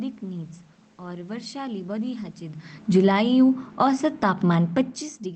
अधिक निच और वर्षा ली बौधि हाचिद, जुलाई ऊ औसत तापमान पच्चीस